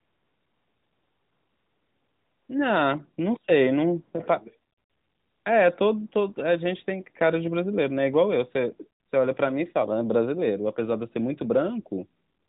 Não, não sei, não. repa- É, todo, todo, a gente tem cara de brasileiro, né? Igual eu, você, você olha pra mim e fala, é brasileiro, apesar de eu ser muito branco.